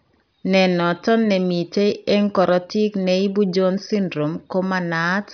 Ne noton, ne miten eng korotiik ne ibu Jones syndrome ko ma naat.